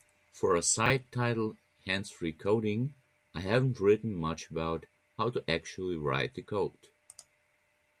For a site titled Hands-Free Coding, I haven't written much about How To Actually Write The Code.